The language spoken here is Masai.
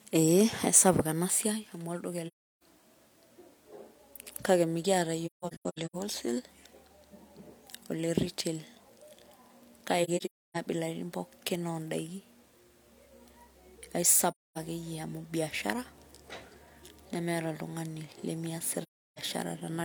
Ee aisapuk ena siai amu olduka kake mikiata iyiook olduka le wholesale ole retail kake ketii kuna abilaitin pookin oondaikin aisapuk akeyie amu biashara nemeeta oltung'ani lemiasita biashara tena